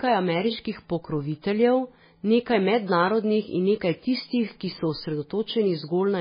ameriških pokroviteljev, nekaj mednarodnih in nekaj tistih, ki so osredotočeni zgolj